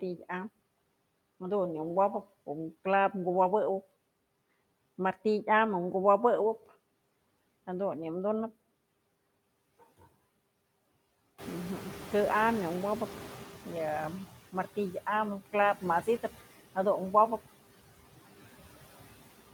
am, jadun yë wopëp ko'o clavo kuwopë, martillë am yë kuwopëp jadun yë tunëp kë am yë wopëp yë martillë am clavo mat'sidëp jadun wopëp.